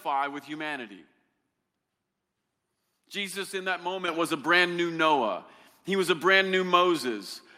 with humanity. Jesus, in that moment, was a brand new Noah. He was a brand new Moses,